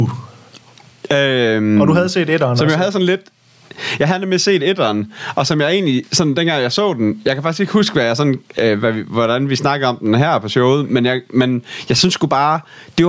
Øh, og du havde set etteren? Som også. jeg havde sådan lidt... Jeg havde nemlig set etteren, og som jeg egentlig, sådan dengang jeg så den, jeg kan faktisk ikke huske, hvad jeg sådan, øh, hvad vi, hvordan vi snakker om den her på showet, men jeg, men jeg synes sgu bare, det